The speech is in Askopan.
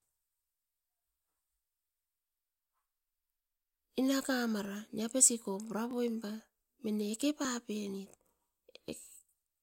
inaka mara nia pesi ko pura poim pa mine eke pape nit,